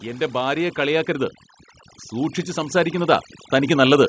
എന്റെ ഭാര്യയെ കളിയാക്കരുത്! സൂക്ഷിച്ച് സംസാരിക്കുന്നതാ തനിക്ക് നല്ലത് !